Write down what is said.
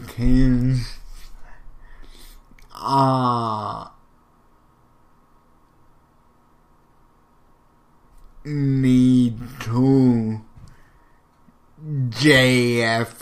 uh,